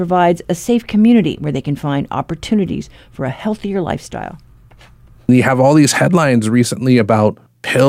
provides a safe community where they can find opportunities for a healthier lifestyle. You have all these headlines recently about pills